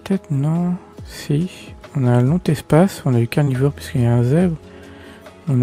peut-être Non. Si. On a un long espace. On a du carnivore puisqu'il y a un zèbre. On